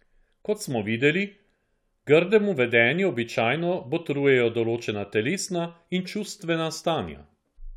Kot smo videli, grdemu vedenju običajno botrujejo določena telesna in čustvena stanja.